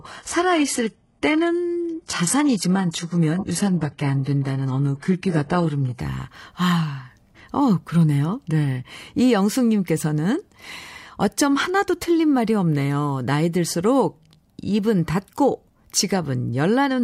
살아있을 때는 자산이지만 죽으면 유산밖에 안 된다는 어느 글귀가 떠오릅니다. 아, 어, 그러네요. 네. 이 영숙님께서는 어쩜 하나도 틀린 말이 없네요. 나이 들수록 입은 닫고 지갑은 열라는